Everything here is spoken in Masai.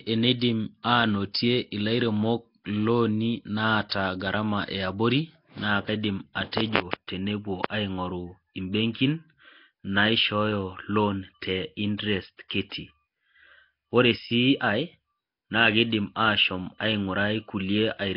eneidim ainotie ilairemok ilooni naata gharama e abori, aidim atejo nabo epuo aing'uraa imbenkin naishooyo loan te interest kiti. Ore sii aii, naa keidim ashom aingurai ilkulie